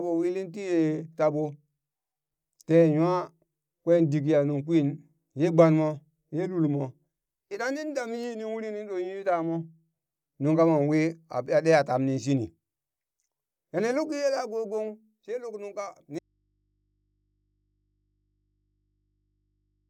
kaɓo wilin tii ye taɓo ten nwa kwen di kiya nuŋ kwin ye gbanmo ye lulmo idan nin dam yi nin uri nin ɗoyi tamo nungka monwi a piha ɗe a tamning shini yane lukki yela ko gong she luk nugka ni